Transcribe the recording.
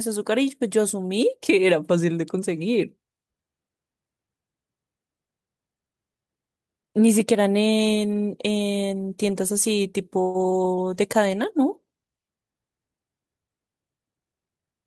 ese azúcar y pues yo asumí que era fácil de conseguir. Ni siquiera en, en tiendas así tipo de cadena, ¿no?